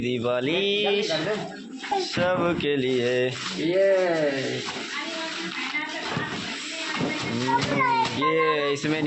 दिवाली के लिए ये हम्म, ये इसमें